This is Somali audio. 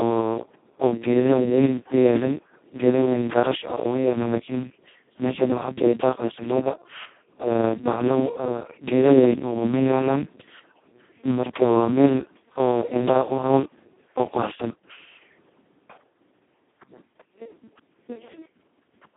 geeda weyn maku yaalan waa meel indaha uroon.